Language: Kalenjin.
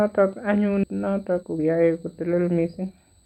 notok anyun notok ko kiyae kotelel mising'